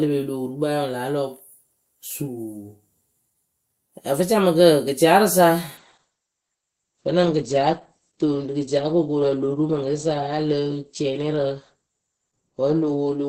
le pe yi o loh wuru kpɨ anyɩŋ wɨ láa lɔ suuu. Ǝfɨcamɨkǝ gɩtiarɨsa, vǝ́nɨŋ gɩtia toŋ gɩtiakookoorǝ lo ru mɨŋkɨsa wǝ́ laǝ cɩɩnɩ rɨ wǝ́ o lo wo. lo